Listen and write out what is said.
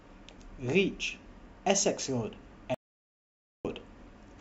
REACH Essex Road Road